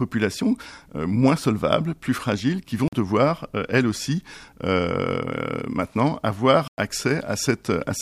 populations euh, moins solvables, plus fragiles, qui vont devoir, euh, elles aussi, euh, maintenant, avoir accès à cette, à